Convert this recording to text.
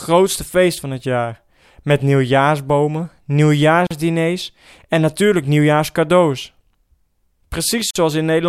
grootste feest van het jaar. Met nieuwjaarsbomen, nieuwjaarsdiners en natuurlijk nieuwjaarscadeaus. Precies zoals in Nederland